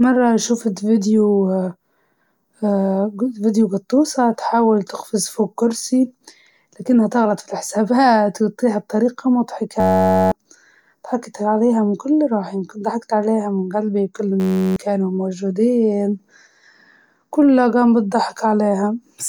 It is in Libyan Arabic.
أنا شفت طفل صغير كان يحاول يتكلم في التليفون، بس كان ماسك التليفون بالمجلوب، وجعد الو الو بكل جدية، ضحكت وايد واجد هذاك